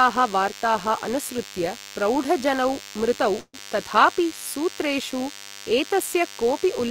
वार्ताः अनुसृत्य प्रौढजनौ मृतौ, तथापि सूत्रेषु एतस्य कोपि